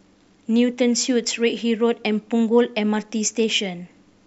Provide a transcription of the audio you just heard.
Newton Suites Redhill Road and Punggol M R T Station